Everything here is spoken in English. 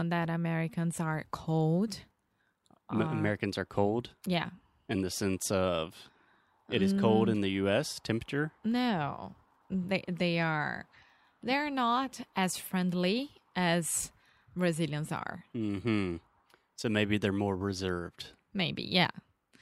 that Americans are cold. uh, Americans are cold. Yeah. In the sense of, it is mm. cold in the U.S. temperature. No, they they are, they're not as friendly as Brazilians are. Mm-hmm. So maybe they're more reserved. Maybe, yeah.